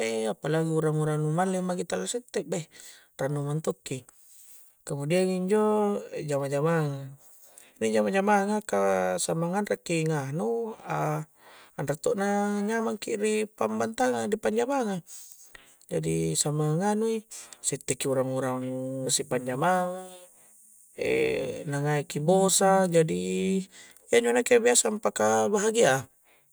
bei apalagi urang-urang nu malling maki tala sitte beih rannu mento' ki kemudiang injo jama-jamanga inni jama-jamanga ka samang anre ki nganu anre to' na jamangki ri pammantanga di panjamanga jadi samang anganui sitte ki urang-urang nu si panjamang a na ngai ki bos a jadi, iyanjo nakke biasa ampaka bahagia a